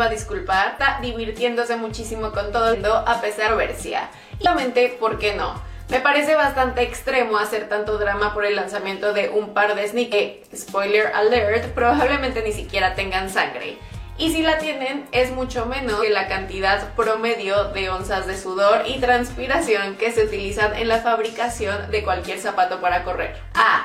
a disculpar? está divirtiéndose muchísimo con todo sucediendo a pesar controversia. honestamente, ¿por qué no? Me parece bastante extremo hacer tanto drama por el lanzamiento de un par de sneakers que, spoiler alert, probablemente ni siquiera tengan sangre y si la tienen es mucho menos que la cantidad promedio de onzas de sudor y transpiración que se utilizan en la fabricación de cualquier zapato para correr. Ah,